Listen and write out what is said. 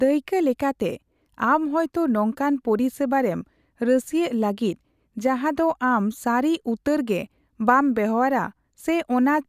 ᱫᱟᱹᱭᱠᱟᱹ ᱞᱮᱠᱟᱛᱮ, ᱟᱢ ᱦᱳᱭᱛᱳ ᱱᱚᱝᱠᱟᱱ ᱯᱚᱨᱤᱥᱮᱵᱟᱨᱮᱢ ᱨᱟᱹᱥᱤᱭᱟᱹᱜ ᱞᱟᱹᱜᱤᱫ ᱡᱟᱦᱟ ᱫᱚ ᱟᱢ ᱥᱟᱨᱤ ᱩᱛᱟᱹᱨ ᱜᱮ ᱵᱟᱢ ᱵᱮᱣᱦᱟᱨᱟ ᱥᱮ ᱚᱱᱟ